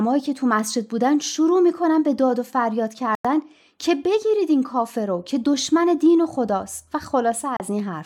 که تو مسجد بودن شروع میکنن به داد و فریاد کردن که بگیرید این کافر رو که دشمن دین و خداست و خلاصه از این حرفا